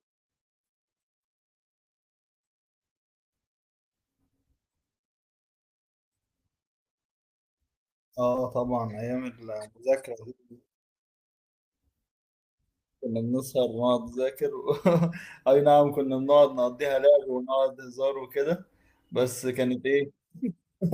آه طبعا أيام المذاكرة دي كنا بنسهر ونقعد نذاكر و... أي نعم كنا بنقعد نقضيها لعب ونقعد هزار وكده بس كانت إيه